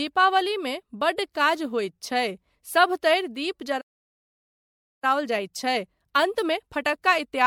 दीपावलीमे बड्ड काज होइत छै, सभतरि दीप जराओल जाइत छै, अन्तमे फटक्का इत्यादि